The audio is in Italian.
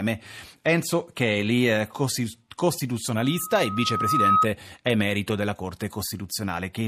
Enzo Kelly, eh, costituzionalista e vicepresidente emerito della Corte Costituzionale, che